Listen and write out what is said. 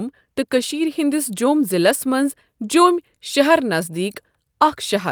تہٕ کٔشیٖر ہٕنٛدِس جۆم ضِلس مَنٛز جۆم شَہَر نَذدیٖکھ اَکھ شَہَر.